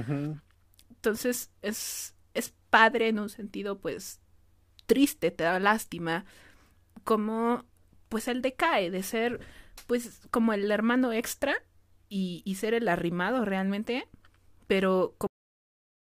Entonces es, es padre en un sentido pues triste, te da lástima, como pues él decae de ser pues como el hermano extra y, y ser el arrimado realmente, pero como traiciona